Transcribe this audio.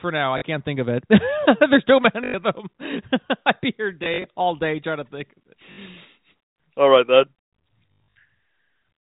for now. I can't think of it. There's too many of them. I'd be here day all day trying to think of it. All right then.